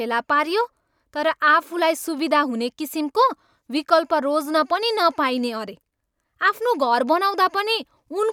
फेला पारियो, तर आफूलाई सुविधा हुने किसिमको विकल्प रोज्न पनि नपाइने अरे! आफ्नो घर बनाउँदा पनि